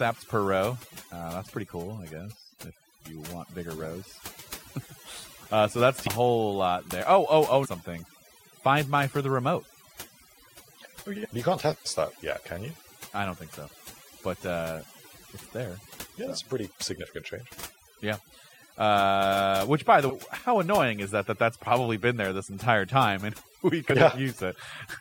apps per row. Uh, that's pretty cool, I guess, if you want bigger yeah. rows. uh so that's whole lot there. Oh, oh, oh something. Find my for the remote. Oh yeah. You can't test that yet, can you? I don't think so. But uh it's there. Yeah, so. that's a pretty significant change. Yeah. Uh, which, by the how annoying is that? That that's probably been there this entire time, and we couldn't yeah. use it.